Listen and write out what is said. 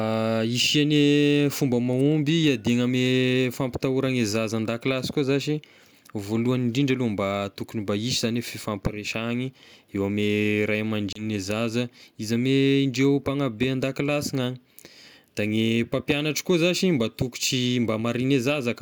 Mba hisiane fomba mahomby hiadiagna ame fampitahora ny zaza an-dakilasy koa zashy voalohany indrindra aloha mba tokony mba hisy zagny fifampiresahiny eo ame ray aman-drenin'ny zaza izy ame indreo mpanabe an-dakilasiny agny, da ny mpampianatra koa zashy mba tokotry mba marigny e zaza ka,